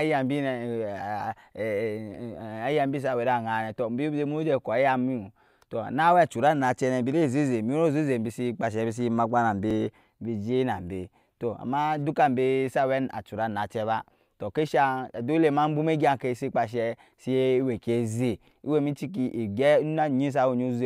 ayambi ayambi sa wɛi dagan tɔɔ mbɛmbɛ mujɛ koɔ ayamu tɔɔ nu wɛi ajura nacɛ nɛ bini bisi kpashɛ bisi makpa na ambɛ bɛ jɛ nambɛ tɔɔ ama dukambɛ sa wɛi cura anacɛ ba tɔɔ kai shang ma bwuma egyan kɛ sai wɛi kizɛ wai mai ciki na enyi kɔɔ onɛt enyi sa